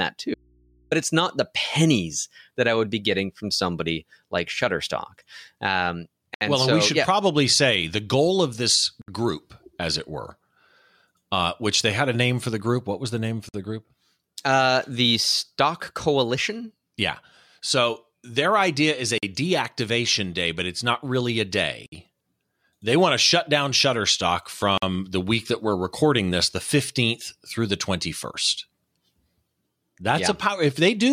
that too. But it's not the pennies that I would be getting from somebody like Shutterstock. Um, and well, so, and we should yeah. probably say the goal of this group, as it were uh, which they had a name for the group. What was the name for the group? Uh, the Stock Coalition. Yeah. So their idea is a deactivation day, but it's not really a day. They want to shut down Shutterstock from the week that we're recording this, the 15th through the 21st. That's yeah. a power. If they do